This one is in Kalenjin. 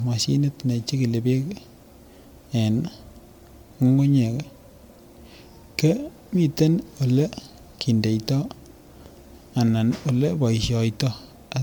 moshinit nechikili bek en ngungunyek komiten Ole kindeito anan Ole boisioito